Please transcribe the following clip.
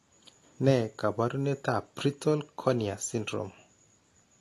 Ne kaabarunetap Brittle cornea syndrome?